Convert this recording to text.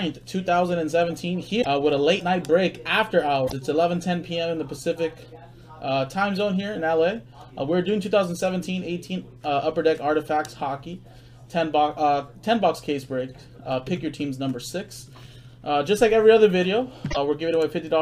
2017, here uh, with a late night break after hours. It's 11:10 p.m. in the Pacific uh, time zone here in LA. Uh, we're doing 2017-18 uh, Upper Deck Artifacts Hockey 10 box uh, 10 box case break. pick your team's number six. just like every other video, we're giving away $50